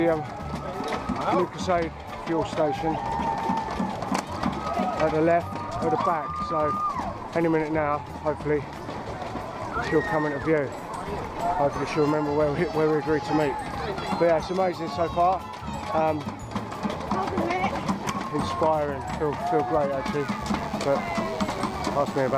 um, Lucozade fuel station at the left, at the back, so any minute now, hopefully she'll come into view. Hopefully she'll remember where we, where we agreed to meet. But yeah, it's amazing so far. Um, inspiring, feel, feel great actually. But last me about